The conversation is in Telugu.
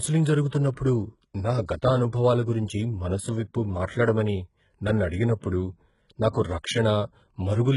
కౌన్సెలింగ్ జరుగుతున్నప్పుడు నా గత అనుభవాల గురించి మనసు విప్పి మాట్లాడమని నన్ను అడిగినప్పుడు నాకు రక్షణ, మరుగు